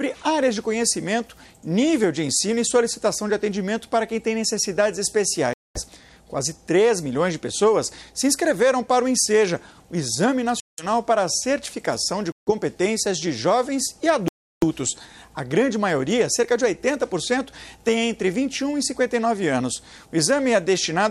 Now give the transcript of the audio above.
áreas de conhecimento, nível de ensino e solicitação de atendimento para quem tem necessidades especiais quase 3 milhões de pessoas, se inscreveram para o Enseja, o Exame Nacional para a Certificação de Competências de Jovens e Adultos. A grande maioria, cerca de 80%, tem entre 21 e 59 anos. O exame é destinado